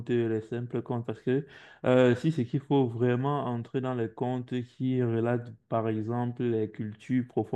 euh, les simples comptes, parce que euh, si c'est qu'il faut vraiment entrer dans les comptes qui relatent, par exemple, les cultures profondes